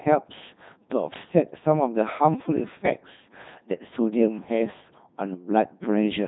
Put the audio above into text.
helps to offset some of the harmful effects that sodium has on blood pressure